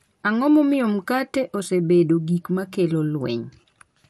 Ang’o momiyo mkate osebedo gik ma kelo lweny